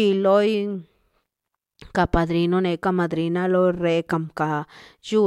chin loi ka padrino ka madrina lo repkan kan